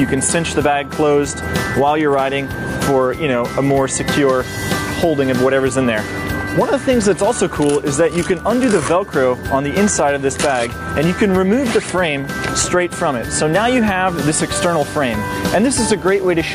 can cinch the bag closed while you're riding for, you know, a more secure holding of whatever's in there. One of the things that's also cool is that you can undo the Velcro on the inside of this bag and you can remove the frame straight from it. So now you have this external frame. And this is a great way to show